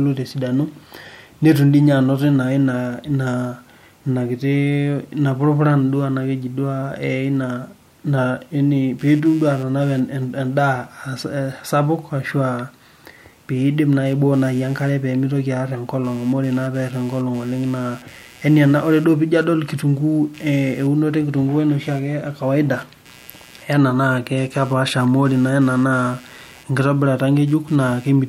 tesidano netum inakiti ina pitum atanapa emdaa sapuk ashu pmbok enkare peminok enkolong na ore duo pijo adol eunoto ekitunguu ekawaida na kepaasha amu ore ena na ekipaasha ngejuk na kemiti